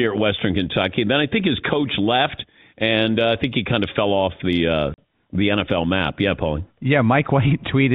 year at Western Kentucky. Then I think his coach left, and uh, I think he kind of fell off the uh, the NFL map. Yeah, Paulie. Yeah, Mike White tweeted